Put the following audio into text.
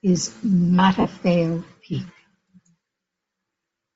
is Matafao Peak.